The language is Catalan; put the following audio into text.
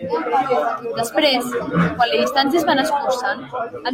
Després, quan la distància es va anar escurçant,